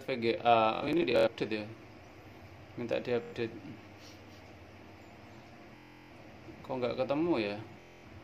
VGA oh ini di update ya minta di update kok nggak ketemu ya